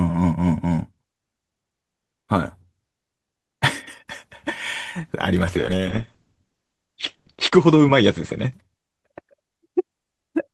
んうんうんうん。はい。ありますよね。引くほどうまいやつですよね。